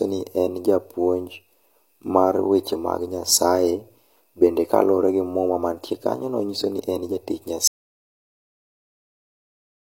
ni e japuonj mar weche mag Nyaseye. Bende kalure gi muma mantie kanyono nyiso ni en jatich Nyasaye tich